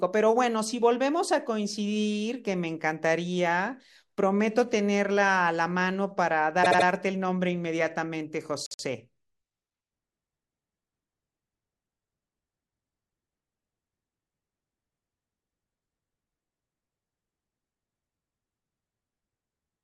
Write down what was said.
pero bueno, si volvemos a coincidir, que me encantaría, prometo tenerla a la mano para darte el nombre inmediatamente, José.